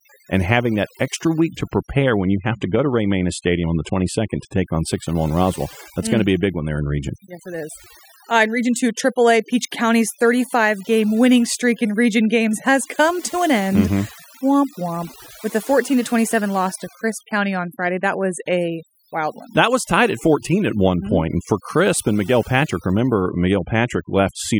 And having that extra week to prepare when you have to go to Ray Manis Stadium on the 22nd to take on 6 and 1 Roswell, that's mm. going to be a mm-hmm. big one there in region. Yes, it is. Uh, in Region 2, AAA, Peach County's 35 game winning streak in region games has come to an end. Mm-hmm. Womp womp. With the 14 to 27 loss to Crisp County on Friday, that was a wild one. That was tied at 14 at one mm-hmm. point. And for Crisp and Miguel Patrick, remember Miguel Patrick left Cedar